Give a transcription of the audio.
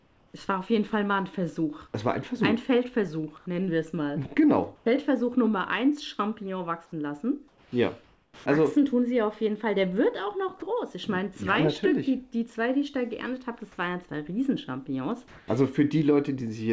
Es war auf jeden Fall mal ein Versuch. Es war ein Versuch. Ein Feldversuch, nennen wir es mal. Genau. Feldversuch Nummer 1, Champignon wachsen lassen. Ja. Also, Wachsen tun sie auf jeden Fall. Der wird auch noch groß. Ich meine, zwei ja, Stück, die, die zwei, die ich da geerntet habe, das waren ja zwei Riesenchampignons. Also für die Leute, die sich